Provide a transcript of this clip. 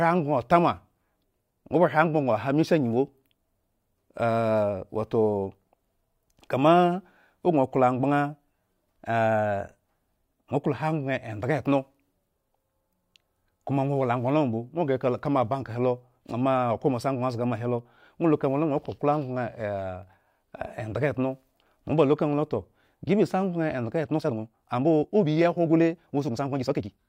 amgban otama, ŋwo. ba ohre amgban gŋo klo angyi mbo, wato kama ogŋo klo amgbaŋ ŋwo klo ha amgban endhgactŋ, koma nwo wola amgban loma mbo ŋwo. ghrenkala mo abanke helo moa okhro moasis amgbaŋ zga ma helo ŋwo likama mola ŋwo klo oklo amgbaŋ endhga etno, mo balu ka ŋwo, gi ba si amgbaŋ endhga etno esi dŋo ambo oba eyi hwo gule ŋwo suknu suknu sai amgban gi si oka gi